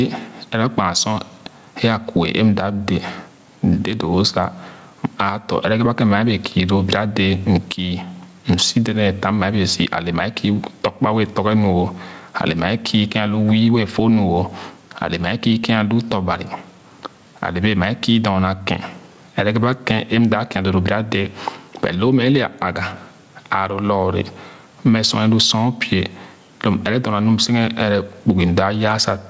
aatɔ̄ ɛrɛ ba kèn mɛ wɛɛ kii lo biradɛɛ m kii m so dèdèn tam maa bee so ale mɛ kii tɔ̄kpa wɛɛ tɔrge nu oh ale mɛ kii kèn alo wii wɛɛ fo nu oh ale mɛ kii kèn alu tɔ̄ bari ale béé maa kill dorna kèn ɛrɛ ba kèn m da kii doo lo biradɛɛ but loo mɛ ē le āā aga āā lo lɔɔre mmɛ sor ē lo sor pie lo a ɛrɛ dorna nu m senghe ɛrɛ kpugi m da yaa